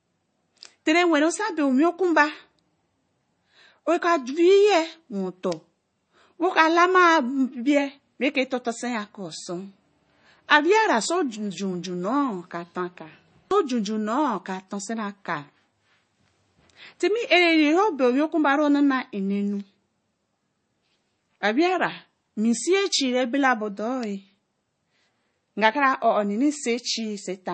kunba jurˏwentor wey ka lana beī˗re ke tonton wey ka lana beī˗re ke tonton akāā amira so junju nir kara ton kāā timii āire ni so bai owi˗ku ba re ke onana nenu. owi ra ami seē chie re bela bodoi ā nga